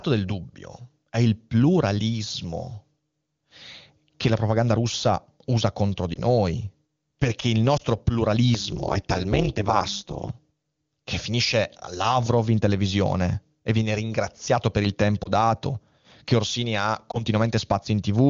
del dubbio è il pluralismo che la propaganda russa usa contro di noi, perché il nostro pluralismo è talmente vasto che finisce Lavrov in televisione e viene ringraziato per il tempo dato, che Orsini ha continuamente spazio in tv,